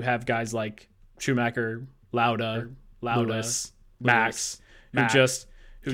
have guys like Schumacher, Lauda, Lewis, Max, who just